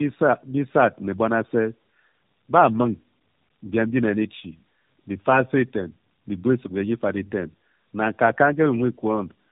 bisad ne buan. Ase baa ming biem mbi nen e-chü, bi fe asa étèn, bi bua esim ké-bifàd étèn Nang kaka ge bi muu, bi kwon